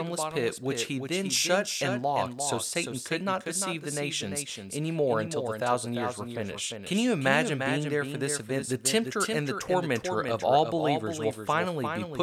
the bottomless pit which he then shut and locked so Satan could not deceive the nations any more until the thousand years were finished. Can you imagine being there for this event? The tempter and the tormentor of all believers will finally